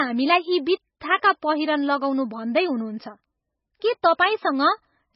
हामीलाई यी बित्थाका पहिरन लगाउनु भन्दै हुनुहुन्छ? के तपाईँसँग